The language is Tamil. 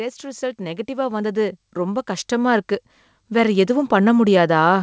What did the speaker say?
டெஸ்ட் ரிசல்ட் நெகட்டிவா வந்தது ரொம்ப கஷ்டமா இருக்கு. வேற எதுவும் பண்ண முடியாதா?